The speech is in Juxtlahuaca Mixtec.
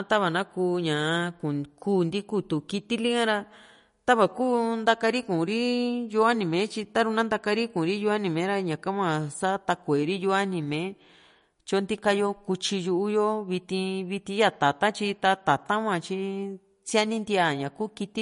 tava na kuu ñaa kuu´n ti kuu tu kitili ka ra tava iku ntaka ri kuu´ri yu´u anima tyi taru na ntakari kuu´ri yu´u anima´e ra ñaka hua satakueri yu´u anima´e tyo ntika yo kutyi yu´u yo viti viti ya tata´n tyi ta tata´n hua tyi sianintia ña kuu kitil